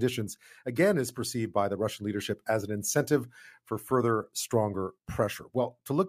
conditions, again, is perceived by the Russian leadership as an incentive for further, stronger pressure. Well, to look